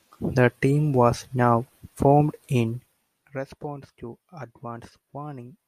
The team was now formed in response to advance warning